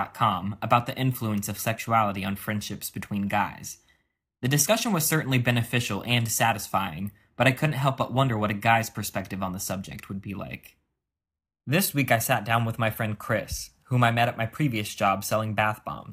about the influence of sexuality on friendships between guys. The discussion was certainly beneficial and satisfying, but I couldn't help but wonder what a guy's perspective on the subject would be like. This week I sat down with my friend Chris, whom I met at my previous job selling bath bombs.